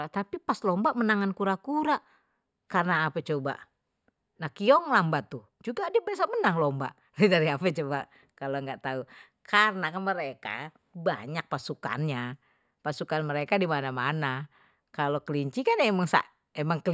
sakit pas lomba menangan kura-kura karena apa coba, nah keong lambat tuh juga dia besok menang loh mbak jadi dari hp coba kalau enggak tahu karena mereka banyak pasukannya, pasukan mereka banyak dimana mana, kalau